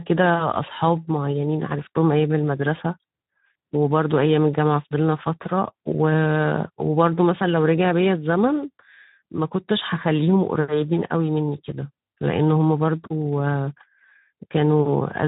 كده اصحاب معينين عرفتهم ايام المدرسة وبرضو ايام الجامعة فضلنا فترة و... وبرضو مثلا لو رجع بيا الزمن ما كنتش هخليهم قريبين قوي مني كده لان هم برضو كانوا